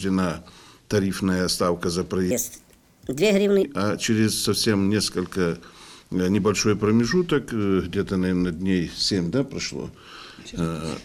утверждена тарифная ставка за проезд 2 гривны, а через совсем несколько, э, небольшой промежуток, э, где-то, наверное, дней 7, да, прошло, э,